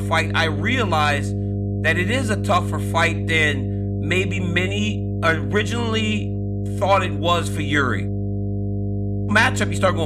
fight, I realize that it is a tougher fight than maybe many originally thought it was for Uri. Matchup, you start going,